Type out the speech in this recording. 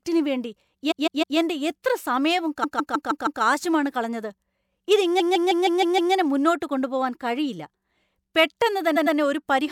വേണ്ടി എൻ്റെ എത്ര സമയവും കാശുമാണ് കളഞ്ഞത്? ഇതിങ്ങനെ മുന്നോട്ട് കൊണ്ടുപോവാൻ കഴിയില്ല. പെട്ടെന്ന് തന്നെ ഒരു